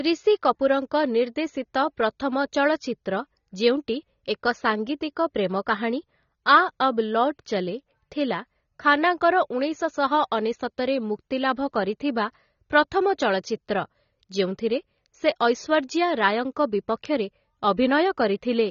ରିଷି କପୁରଙ୍କ ନିର୍ଦ୍ଦେଶିତ ପ୍ରଥମ ଚଳଚ୍ଚିତ୍ର ଯେଉଁଟି ଏକ ସାଙ୍ଗୀତିକ ପ୍ରେମକାହାଣୀ, 'ଆ ଅବ ଲୌଟ ଚଲେଁ' ଥିଲା ଖାନ୍ନାଙ୍କର ଉଣେଇଶଶହ ଅନେଶତରେ ମୁକ୍ତିଲାଭ କରିଥିବା ପ୍ରଥମ ଚଳଚ୍ଚିତ୍ର, ଯେଉଁଥିରେ ସେ ଐଶ୍ୱର୍ଯ୍ୟା ରାୟଙ୍କ ବିପକ୍ଷରେ ଅଭିନୟ କରିଥିଲେ ।